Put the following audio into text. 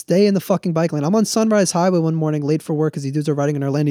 Stay in the fucking bike lane. I'm on Sunrise Highway one morning, late for work, because the dudes are riding in our lane. He